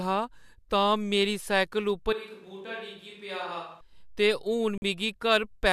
हा तां मेरी साइकल उप्पर इक बूह्‌टा डिग्गी पेआ हा ते हून में घर